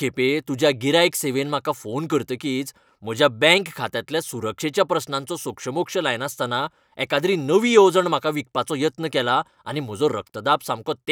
खेपे तुज्या गिरायक सेवेन म्हाका फोन करतकीच, म्हज्या बँक खात्यांतल्या सुरक्षेच्या प्रस्नांचो सोक्षमोक्ष लायनासतना एकाद्री नवी येवजण म्हाका विकपाचो यत्न केला आनी म्हजो रक्तदाब सामको